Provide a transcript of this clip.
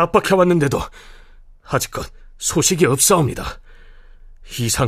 압박해왔는데도 아직껏 소식이 없사옵니다. 이